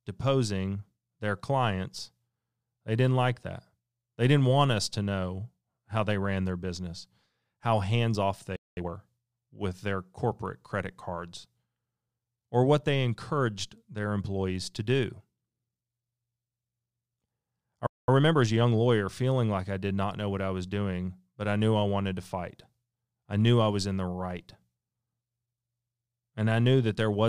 deposing their clients, they didn't like that. They didn't want us to know how they ran their business, how hands off they were with their corporate credit cards or what they encouraged their employees to do. I remember as a young lawyer feeling like I did not know what I was doing, but I knew I wanted to fight. I knew I was in the right. And I knew that there